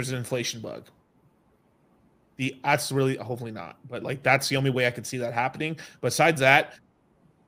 there's an inflation bug. The that's really hopefully not, but like that's the only way I could see that happening. Besides that,